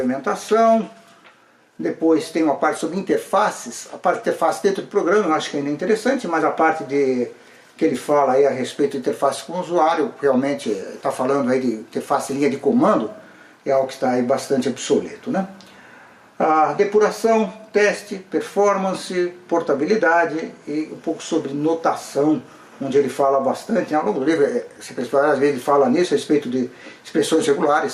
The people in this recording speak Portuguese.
implementação, depois tem uma parte sobre interfaces, a parte de interface dentro do programa eu acho que ainda é interessante, mas a parte de que ele fala aí a respeito de interface com o usuário, realmente está falando aí de interface linha de comando, é algo que está aí bastante obsoleto, né? Ah, depuração, teste, performance, portabilidade e um pouco sobre notação, onde ele fala bastante, em ao longo do livro, é, às vezes ele fala nisso, a respeito de expressões regulares,